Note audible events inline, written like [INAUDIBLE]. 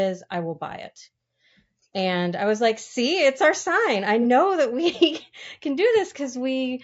is i will buy it and i was like see it's our sign i know that we [LAUGHS] can do this because we